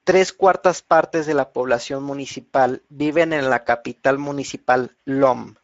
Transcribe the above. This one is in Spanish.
Tres cuartas partes de la población municipal viven en la capital municipal Lom.